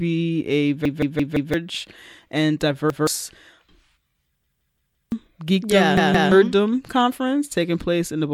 be a very large and diverse fandom, geekdom, yeah. mm-hmm. nerddom conference taking place in the